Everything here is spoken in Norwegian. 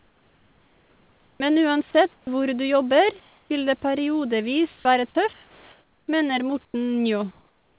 Men uansett hvor du jobber , vil det periodevis være tøft, mener Morten Njå.